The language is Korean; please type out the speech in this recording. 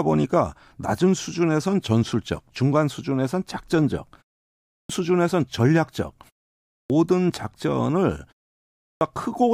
보니까 낮은 수준에선 전술적, 중간 수준에선 작전적, 수준에선 전략적 모든 작전을 다 크고